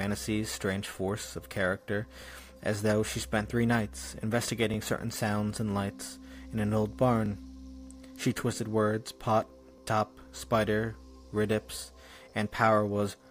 fantasies, strange force of character, as though she spent three nights investigating certain sounds and lights in an old barn. She twisted words pot, top, spider, ridips, and power was